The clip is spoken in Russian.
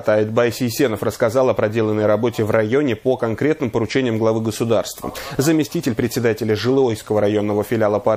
Айтбай Сейсенов рассказал о проделанной работе в районе по конкретным поручениям главы государства. Заместитель председателя Жилойского районного филиала партии